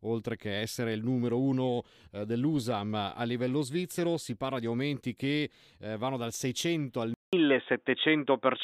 oltre che essere il numero uno eh, dell'USAM a livello svizzero. Si parla di aumenti che eh, vanno dal 600 al 1700%,